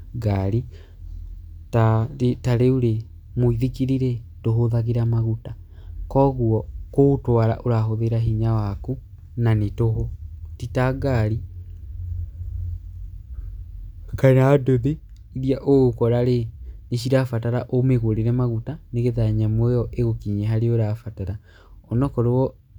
ngari, taa thi ta, rĩũ mũithikirirĩ ndũhũthagĩra magũta. Kũogũo kũũtwara ũrahũthĩra hinya wakũ na nĩ tũhũ. Ti ta ngari kana ndũthi iria ũgũkorarĩ, nĩcirabatara ũmĩgũrĩre magũta nĩgetha nyamũ ĩyo ũgũkinyie harĩa ũrabatara. Onakorũo